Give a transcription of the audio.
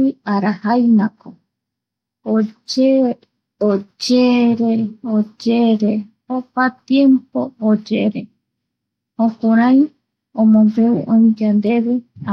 arajaimako oyere, oyere, oyere ima tiempo oyere, jukurai omombeu oï yandeve